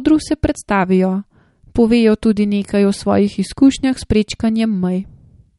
se predstavijo, povejo tudi nekaj o svojih izkušnjah s prečkanjem mej.